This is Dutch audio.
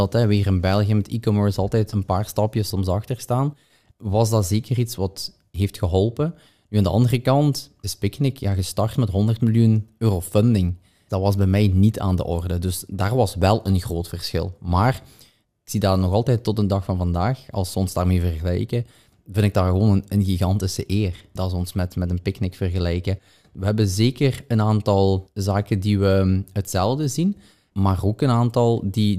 dat hè, weer in België met e-commerce altijd een paar stapjes soms achter staan was dat zeker iets wat heeft geholpen. Nu aan de andere kant is Picnic ja, gestart met 100 miljoen euro funding. Dat was bij mij niet aan de orde. Dus daar was wel een groot verschil. Maar ik zie dat nog altijd tot de dag van vandaag, als ze ons daarmee vergelijken, vind ik dat gewoon een, een gigantische eer. Dat ze ons met, met een picnic vergelijken. We hebben zeker een aantal zaken die we hm, hetzelfde zien, maar ook een aantal die,